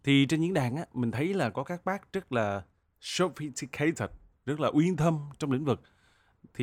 thì trên diễn đàn á mình thấy là có các bác rất là sophisticated rất là uyên thâm trong lĩnh vực thì